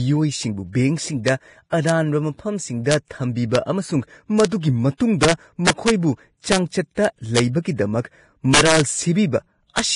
ꯃꯤꯑꯣꯏꯁꯤꯡꯕꯨ ꯕꯦꯡꯛꯁꯤꯡꯗ ꯑꯔꯥꯟꯕ ꯃꯐꯝꯁꯤꯡꯗ ꯊꯝꯕꯤꯕ ꯑꯃꯁꯨꯡ ꯃꯗꯨꯒꯤ ꯃꯇꯨꯡꯗ ꯃꯈꯣꯏꯕꯨ ꯆꯥꯡꯆꯠꯇ ꯂꯩꯕꯒꯤꯗꯃꯛ ꯃꯔꯥꯜ ꯁꯤꯕꯤꯕ